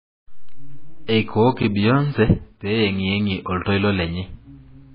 Eikooki Beyonce peyengiyengie oltoilo lenye.